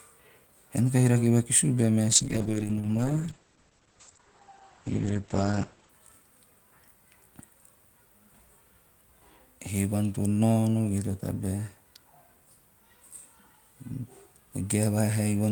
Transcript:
ante haana tea tavusu voen to matmatana vo noman men tabal, bean rake nom tea paku a taba a meha si aba me na tei minana bona sue teve me tea taba bona. Bean rake nom tea vasun a inu, ean kahi rake vakisiu bea meha si aba re noma, eove repa he vuan to naono